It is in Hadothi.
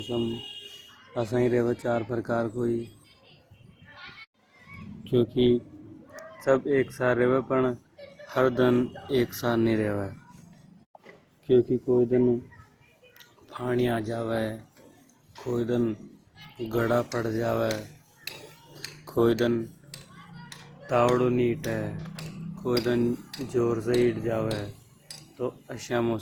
मौसम चार प्रकार को ही रेवे। क्योंकि सब दन एक सार नि रेवे कोई दन पाणी आ जावे तो कोई दन गढ़ा पड़ जावे। तो कोई दन तावड़ो नि हीते तो कोई दन जोर से हिट जावे। तो आश्या को